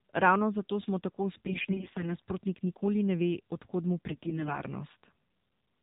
Ravno zato smo tako uspešni, saj nasprotnik nikoli ne ve, od kod mu preti nevarnost.